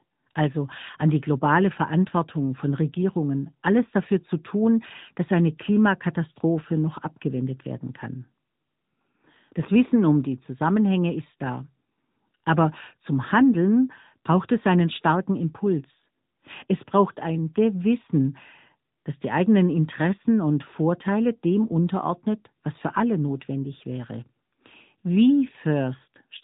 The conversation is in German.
also an die globale Verantwortung von Regierungen, alles dafür zu tun, dass eine Klimakatastrophe noch abgewendet werden kann. Das Wissen um die Zusammenhänge ist da. Aber zum Handeln braucht es einen starken Impuls. Es braucht ein Gewissen, das die eigenen Interessen und Vorteile dem unterordnet, was für alle notwendig wäre. We first